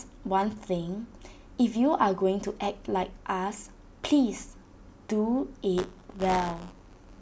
one thing if you are going to act like us please do IT well